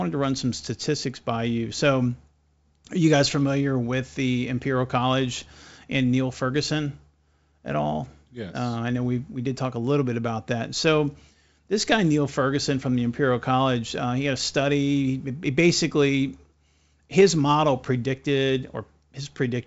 wanted to run some statistics by you. So, are you guys familiar with the Imperial College and Neil Ferguson at all? Yes. Uh, I know we we did talk a little bit about that. So, this guy Neil Ferguson from the Imperial College, uh, he had a study. He basically his model predicted or has predicted